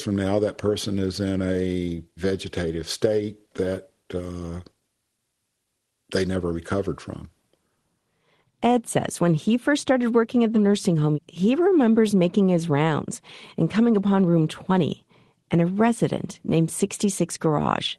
from now, that person is in a vegetative state that uh, they never recovered from. Ed says when he first started working at the nursing home, he remembers making his rounds and coming upon room 20 and a resident named 66 Garage.